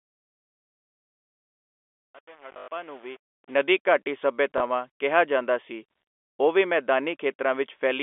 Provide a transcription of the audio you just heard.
ਸੱਭਿਅਤਾਵਾਂ ਜਿਵੇਂ ਮੋਹਿੰਜੋਦੜੋ ਅਤੇ ਹੜੱਪਾ ਨੂੰ ਵੀ ਨਦੀ ਘਾਟੀ ਸੱਭਿਅਤਾਵਾਂ ਕਿਹਾ ਜਾਂਦਾ ਸੀ ਉਹ ਵੀ ਮੈਦਾਨੀ ਖੇਤਰਾਂ ਵਿਚ ਫੈਲੀਆਂ